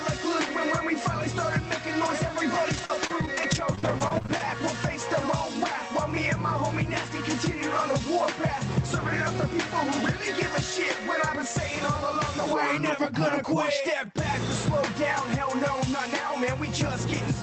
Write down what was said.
quick. step back, to slow down. Hell no, not now, man. We just getting